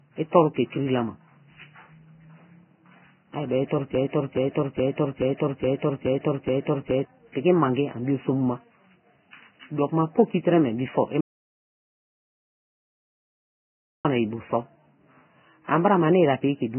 i toru' ke kiri lama a beba piki mangi an bio som ba i bioku ma poki treme be i ekwen ari bio so ani bra me yeri a piki ke i duno